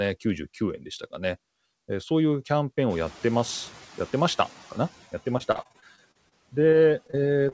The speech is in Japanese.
ね。99円でしたかね、えー、そういうキャンペーンをやってます。やってましたかなやってました。で、えっ、